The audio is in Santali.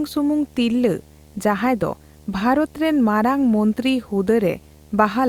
ᱥᱩᱢᱩᱝ ᱛᱤᱨᱞᱟᱹ ᱡᱟᱦᱟᱸᱭ ᱫᱚ ᱵᱷᱟᱨᱚᱛ ᱨᱮᱱ ᱢᱟᱨᱟᱝ ᱢᱚᱱᱛᱨᱤ ᱦᱩᱫᱟᱹ ᱨᱮ ᱵᱟᱦᱟᱞ